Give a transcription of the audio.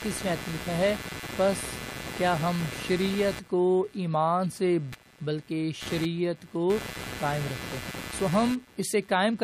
اکتیسویں عط میں لکھا ہے بس کیا ہم شریعت کو ایمان سے بلکہ شریعت کو قائم رکھتے ہیں سو ہم اسے قائم